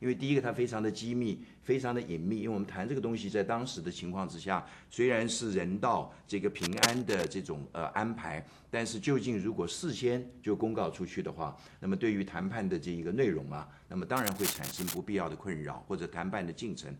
因为第一个它非常的机密，非常的隐秘。因为我们谈这个东西，在当时的情况之下，虽然是人道、这个平安的这种呃安排，但是究竟如果事先就公告出去的话，那么对于谈判的这一个内容啊，那么当然会产生不必要的困扰，或者谈判的进程